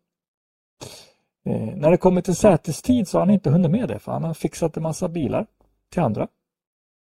Eh, när det kommer till sätestid så har han inte hunnit med det, för han har fixat en massa bilar till andra.